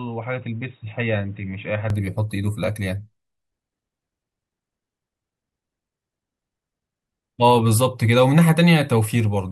وحاجة البيت صحية انت مش اي حد بيحط ايده في الاكل يعني اه بالظبط كده ومن ناحية تانية توفير برضو